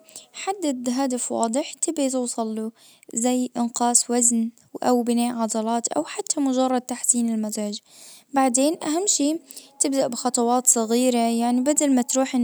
حدد هدف واضح تبي توصل له زي انقاص وزن او بناء عضلات او حتى مجرد تحسين المزاج بعدين اهم شي تبدأ بخطوات صغيرة يعني بدل ما تروح